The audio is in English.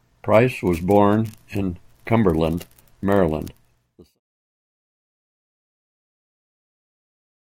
Price was born in Cumberland, Maryland, the son of William and Marian Bruce Price.